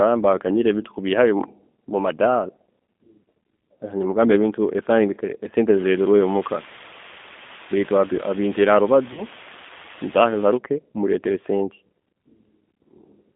nimugamba anganyire ebintu kubiihayo mumadaara, nimugamba esente nzeberweeyo muka, beitu abinteere harubaju, ntahe ngaruke mureetere sente